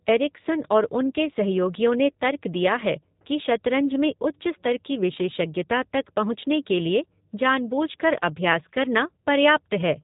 Ericsson और उनके सहयोगियों ने तर्क दिया है कि शतरंज में उच्च स्तर की विशेषज्ञता तक पहुंचने के लिए जानबूझकर अभ्यास करना पर्याप्त है।